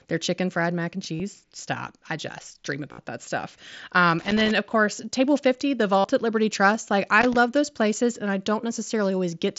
Their chicken fried mac and cheese, stop. I just dream about that stuff. Um, and then, of course, Table 50, the Vault at Liberty Trust. Like, I love those places and I don't necessarily always get